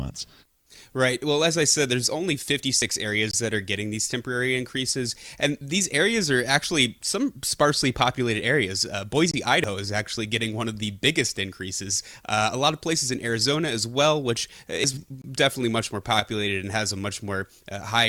months. Right. Well, as I said, there's only 56 areas that are getting these temporary increases, and these areas are actually some sparsely populated areas. Uh, Boise, Idaho, is actually getting one of the biggest increases. Uh, a lot of places in Arizona as well, which is definitely much more populated and has a much more uh, higher